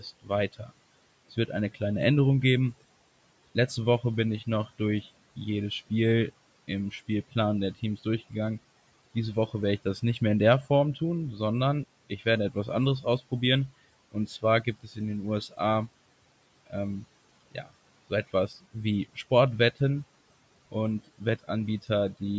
West weiter. Es wird eine kleine Änderung geben. Letzte Woche bin ich noch durch jedes Spiel im Spielplan der Teams durchgegangen. Diese Woche werde ich das nicht mehr in der Form tun, sondern ich werde etwas anderes ausprobieren. Und zwar gibt es in den USA ähm, ja so etwas wie Sportwetten und Wettanbieter, die